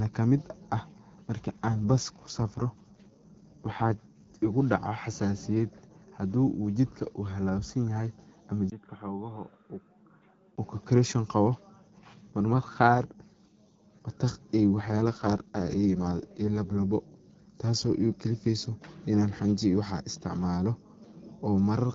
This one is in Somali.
kamid ah, marki an bas kusafro waxaa igu daaca xasaasityad haduu uu jidka uu halawsan yahay ama jidka uu woxogoho uu corrogation qabo, mar mar qaar mantaq iyo wax yala qar aya iga yimada iyo lalaabo taaso igu kalifeyso in an xanjo iyo waxas isticmaalo oo marar